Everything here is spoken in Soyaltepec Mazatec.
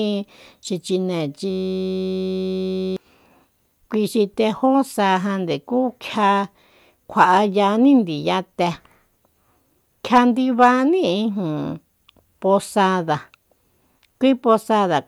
xi chinéchi kui xi tejó sa jande kú kjia kjua'ayaní ndiyate kjia ndibaní posada kui posada